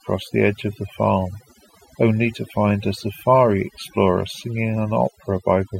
across the edge of the farm, only to find a safari explorer singing an opera by